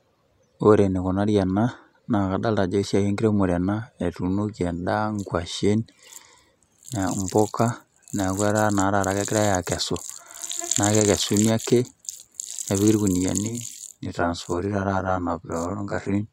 Ore enikunari ena, na kadalta ajo esiai enkiremore ena, etuunoki endaa, nkwashen, mpuka, neeku etaa na taata kegirai akesu. Na kekesuni ake, nepiki irkuniyiani, nitranspoti taata anap togarrin,